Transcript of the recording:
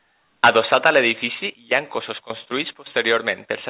Adossat a l’edifici, hi han cossos construïts posteriorment, per